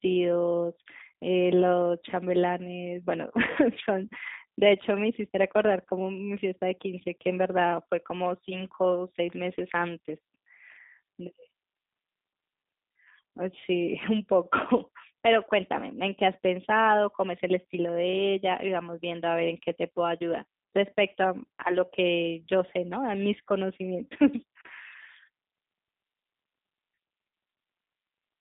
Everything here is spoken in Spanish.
vestidos, eh, los chambelanes, bueno, son, de hecho me hiciste recordar como mi fiesta de quince que en verdad fue como cinco o seis meses antes Pues Sí, un poco. Pero cuéntame, ¿en qué has pensado? ¿Cómo es el estilo de ella? Y vamos viendo a ver en qué te puedo ayudar respecto a, a lo que yo sé, ¿no? A mis conocimientos.